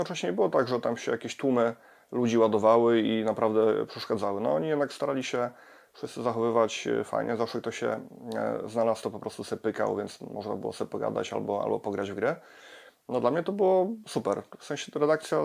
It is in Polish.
jednocześnie było tak, że tam się jakieś tłumy ludzi ładowały i naprawdę przeszkadzały. No oni jednak starali się wszyscy zachowywać fajnie. Zawsze to się e, znalazł, to po prostu se pykał, więc można było sobie pogadać albo, albo pograć w grę. No dla mnie to było super. W sensie redakcja